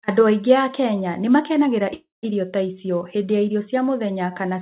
Andũ aingĩ a Kenya nĩ makenagĩra irio ta icio hĩndĩ ya irio cia mũthenya kana